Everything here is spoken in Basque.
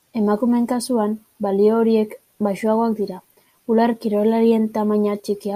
Emakumeen kasuan, balio horiek baxuagoak dira, bular-kaiolaren tamaina txikiagoa